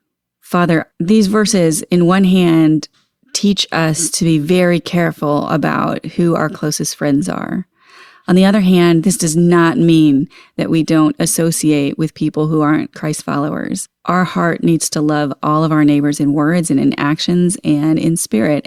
Father, these verses, in one hand, teach us to be very careful about who our closest friends are. On the other hand, this does not mean that we don't associate with people who aren't Christ followers. Our heart needs to love all of our neighbors in words and in actions and in spirit.